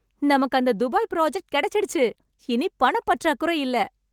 நமக்கு அந்த Dubai project கிடைச்சிடுச்சு! இனிப் பணப் பற்றாக்குறையில்ல!